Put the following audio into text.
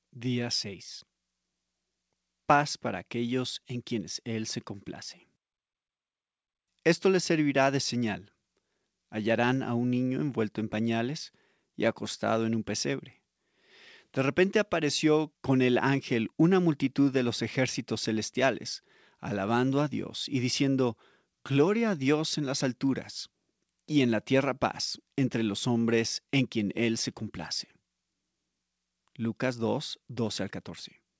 Día 6. Paz para aquellos en quienes Él se complace. Esto les servirá de señal. Hallarán a un niño envuelto en pañales y acostado en un pesebre. De repente apareció con el ángel una multitud de los ejércitos celestiales, alabando a Dios y diciendo, Gloria a Dios en las alturas, y en la tierra paz entre los hombres en quien Él se complace. Lucas 2, 12 al 14.